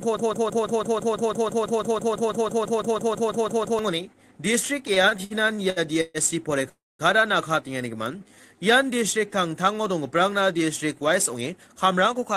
mandirangoni district yan hinan ya DSC porekhara na khatinga nigman yan district thang thango dong prangna district wise onge khamrang ko